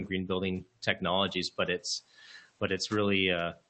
green building technologies, but it's but it's really uh,